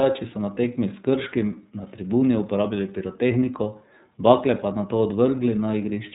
navijači so na tekmi s Krškim na tribuni uporabili pirotehniko, bakle pa nato odvrgli na igrišče.